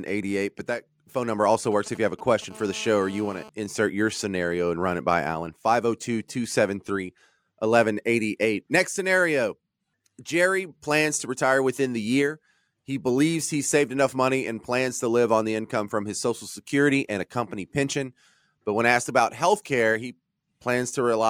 1188. But that phone number also works if you have a question for the show or you want to insert your scenario and run it by Alan. 502 273 1188. Next scenario Jerry plans to retire within the year. He believes he saved enough money and plans to live on the income from his Social Security and a company pension. But when asked about health care, he plans to rely